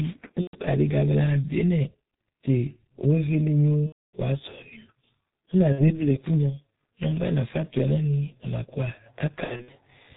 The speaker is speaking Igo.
úni kayi ì gagla dò ínɛ tè wèé helenyo wa sɔ̀nìmì, ú nà bleè ikúnyami tè ɔmi gá nà fá tùu anámi, à mà kɔà ákálèe